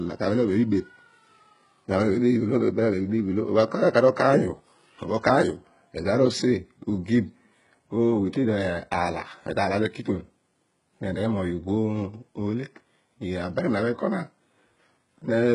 kaar nala obho okaiy o ezobho ana usi ugim. within aala. ezobho aala bho akitou. punaneghe moghi ogu ole. Abanana bho ekana.